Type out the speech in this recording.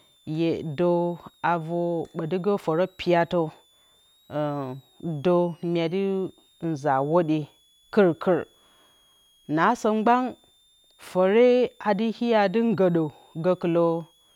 dǝ ado ɓodɨgǝ fǝrǝ piyat dǝ myedɨ nza whodye kɨrkɨr nasǝ mgbna fǝre adɨ iye dɨ dɨ ngǝdǝ gǝkɨlǝ